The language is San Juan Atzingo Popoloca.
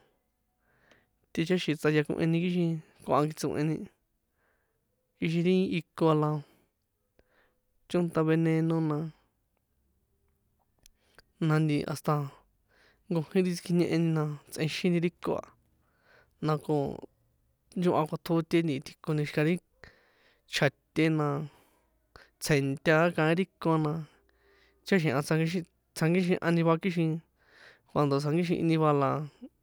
ticháxi̱n tsꞌayakoheni kixin koha nke tso̱he̱ni kixin ri iko a la chónṭa veneno na na nti hasta nkojín ri tsikjiñeheni na tsꞌenxini ri ko a, nako nchoha kuatjote nti tjikoni, xika ri chjate na, tsje̱nta a kaín ri ko a na, tichaxiha tsjankixi, tsjakixehani va kixin cuando tsjankixihini va la.